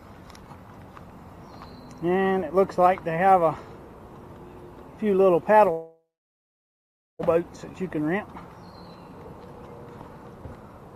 and it looks like they have a few little paddle boats that you can rent